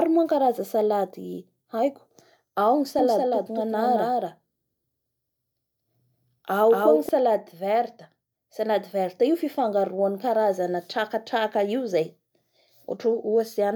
moa ny karza sady haiko tompon'ananara salade verte fifangaraoan'ny karana traktrka io zay, ohatsy